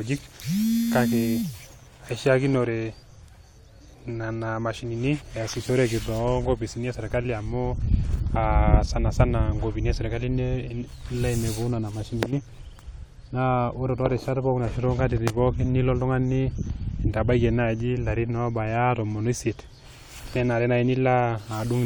kake aishaakinore nena mashinini easishoreke too inkopisini e serkali amu aa sanasana inkopisini e serkali ilo ainepunye nena mashinini, naa ore too irishat pookin anaa too nkatitin pookin naa ilo oltung'ani intabayie naaji ilarin oobaya intomon o isiet, nenare naa naaji nilo adung'